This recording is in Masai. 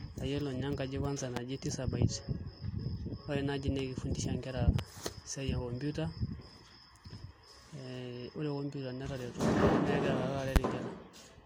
kayielo ninye enkaji kwanza naji Tisabyte ore enaji naa keifundisha nkera esiae ekompiuta ee ore kompuita naa kegira taake arek Inkera